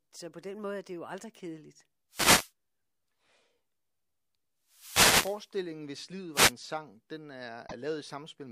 så på den måde er det jo aldrig kedeligt. Forestillingen, hvis livet var en sang, den er, lavet i samspil